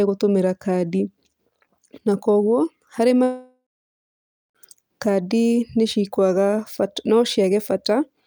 mategũtũmĩra kandi. Na kuoguo harĩ kandi nĩcikwaga nbatao ciage bata,